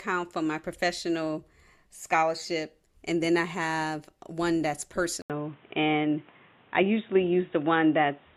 account for my professional scholarship, and then I have one that's personal. And I usually use the one that's